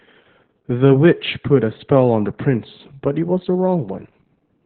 the witch put a spell on the prince but it was the wrong one